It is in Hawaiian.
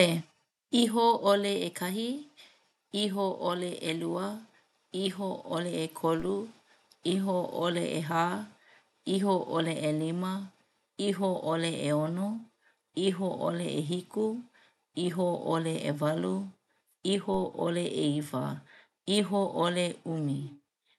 iho ʻole ʻekahi, iho ʻole ʻelua, iho ʻole ʻekolu, iho ʻole ʻehā, iho ʻole ʻelima, iho ʻole ʻeono, iho ʻole ʻehiku, iho ʻole ʻewalu, iho ʻole ʻeiwa, iho ʻole ʻumi,